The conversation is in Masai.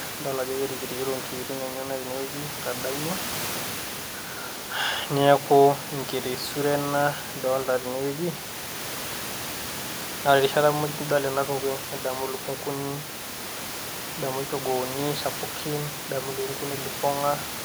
nidol ajo kerikirikito inkiiting` enyenak teneweji etadanyua neeku enkelesure ena nidolta tene weji naa ore erishata muj nidol ena toki nidamu ilukunguni nidamu ichogooni sapukin nidamu ilukunguni lipong`a